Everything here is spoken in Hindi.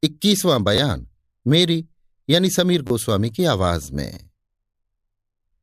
इक्कीसवां बयान मेरी यानी समीर गोस्वामी की आवाज में